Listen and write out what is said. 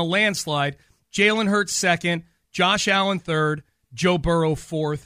landslide, Jalen Hurts second, Josh Allen third, Joe Burrow fourth.